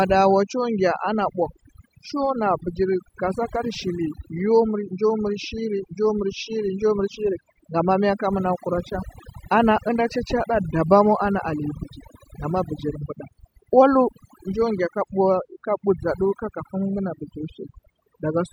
Mada cho gya ana ɓu cho na bɚgir madak aa shili yo mɚr njo mar shiri njo mɚr shiri njo mɚr shiri ngama mɚ ka manakɚu kura cha ana ɚnda cha cha ɗa dabamu ana alenya bɚgi ngama bɚjir ɓɚɚnɚlaodu njo gya ka ɓu dȝadu ka kamin ngɚ na bɚgio shili daga